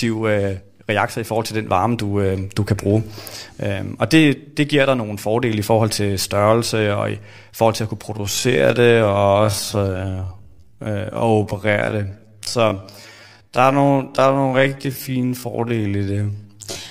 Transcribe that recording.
øh, reaktor i forhold til den varme, du, øh, du kan bruge. Øh, og det, det giver dig nogle fordele i forhold til størrelse, og i forhold til at kunne producere det, og også øh, øh, og operere det. Så der er, nogle, der er nogle rigtig fine fordele i det.